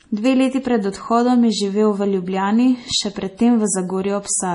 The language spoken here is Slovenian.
Dve leti pred odhodom je živel v Ljubljani, še pred tem v Zagorju ob